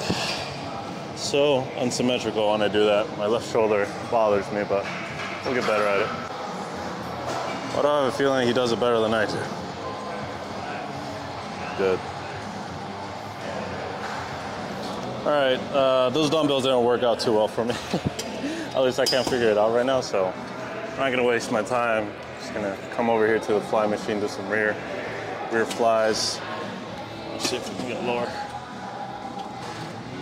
so unsymmetrical when I do that. My left shoulder bothers me, but we'll get better at it. do I have a feeling he does it better than I do. Good. All right, uh, those dumbbells didn't work out too well for me. at least I can't figure it out right now, so I'm not gonna waste my time. Just gonna come over here to the fly machine, do some rear, rear flies see if we can get lower.